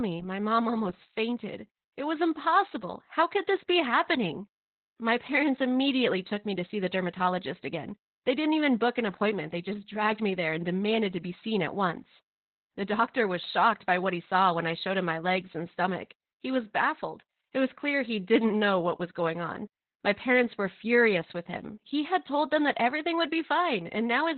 me, my mom almost fainted. It was impossible. How could this be happening? My parents immediately took me to see the dermatologist again. They didn't even book an appointment, they just dragged me there and demanded to be seen at once. The doctor was shocked by what he saw when I showed him my legs and stomach. He was baffled. It was clear he didn't know what was going on. My parents were furious with him. He had told them that everything would be fine, and now his